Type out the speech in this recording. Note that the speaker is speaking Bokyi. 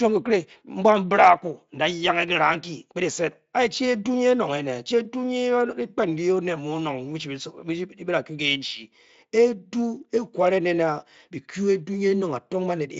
mu' pem'nbrenda'yange kyiráá a'kyi n-kpet e-cet anyi chi edu' nyi enong èné chi edu' nyi dyikpen ndyi dyinong. ndyi byi ku kiiji edu'ekware neu. a'byi leu' afonge onet